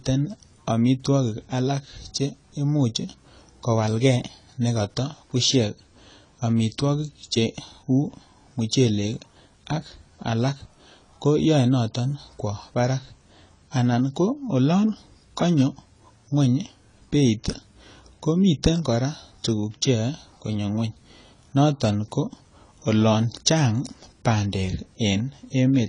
amitwogik alak Che Imuch kowalge nekata busiek amitwogik cheu muchelek ak alak ko yoe noton kwo barak anan ko oloon konyo ngwony beit ko miten kora tuguk Che yoe konyo ngwony noton ko olon Chang bandek en emet